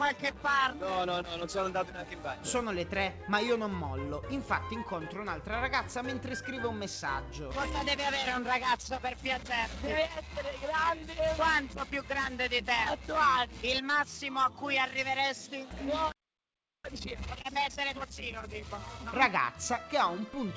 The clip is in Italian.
qualche parte? No, no, no, non sono andato neanche in bagno. Sono le tre, ma io non mollo. Infatti incontro un'altra ragazza mentre scrive un messaggio. Cosa deve avere un ragazzo per piacere? Deve essere grande. Quanto più grande di te? 8 Il massimo a cui arriveresti? 12. Potrebbe essere tuo zio, tipo. No. Ragazza che ha un punto